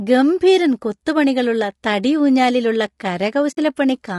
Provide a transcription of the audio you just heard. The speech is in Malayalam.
ഗംഭീരന്‍ കൊത്തുപണികളുള്ള തടി ഊഞ്ഞാലിൽ ഉള്ള കരകൗശലപ്പണി